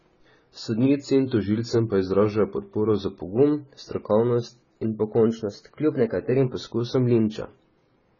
Sodnici in tožilcem pa izražajo podporo za pogum, strokovnost in pokončnost kljub nekaterim poskusom linča.